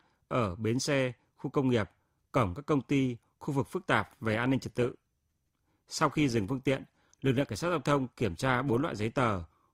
ở bến xe, khu công nghiệp, cổng các công ty, khu vực phức tạp về an ninh trật tự. Sau khi dừng phương tiện, lực lượng cảnh sát giao thông kiểm tra 4 loại giấy tờ